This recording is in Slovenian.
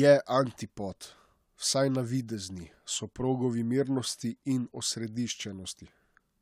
Je antipod, vsaj navidezni, soprogovi mirnosti in osrediščenosti.